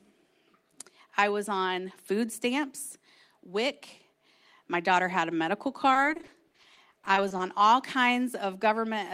I was on food stamps, WIC. My daughter had a medical card. I was on all kinds of government